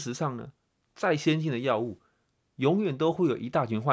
实上呢，再先进的药物，永远都会有一大群患